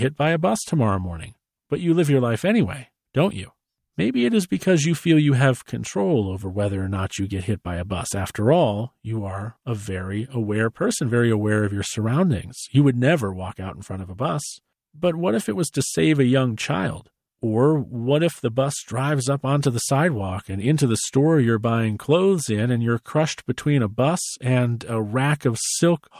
hit by a bus tomorrow morning, but you live your life anyway, don't you? Maybe it is because you feel you have control over whether or not you get hit by a bus. After all, you are a very aware person, very aware of your surroundings. You would never walk out in front of a bus. But what if it was to save a young child? Or what if the bus drives up onto the sidewalk and into the store you're buying clothes in and you're crushed between a bus and a rack of silk